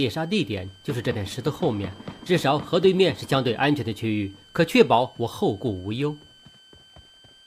猎杀地点，就是这片石头后面。至少河对面是相对安全的区域，可确保我后顾无忧。